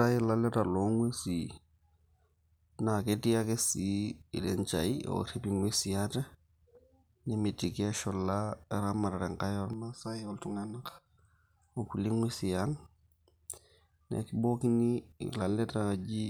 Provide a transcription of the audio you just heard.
ilaleta loong'uesi naa ketii ake sii irenchaai oorrip ing'uesi aate nemitiki eshula oo eramatare nkae oormaasai oltung'anak ookulie ng'uesi e aang', neekibookini ilaleta ooji